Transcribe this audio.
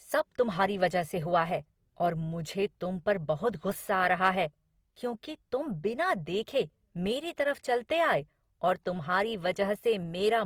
सब तुम्हारी वजह से हुआ है और मुझे तुम पर बहुत गुस्सा आ रहा है, क्योंकि तुम बिना देखे मेरी तरफ चलते आए और तुम्हारी वजह से मेरा